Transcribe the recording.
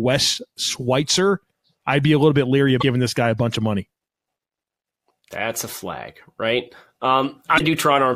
Wes Schweitzer, I'd be a little bit leery about giving this guy a bunch of money. That's a flag, right? Um, I'm going to do Tron